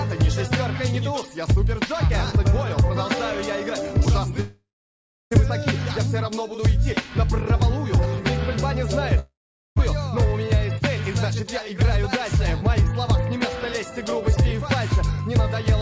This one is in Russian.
я-то не шестерка и не туз, я супер джокер Судьбою продолжаю я играть ужасный высоки, я все равно буду идти на праволую Ведь судьба не знает, блефую, но у меня есть цель И значит я играю дальше В моих словах не место и грубости и фальши Не надоело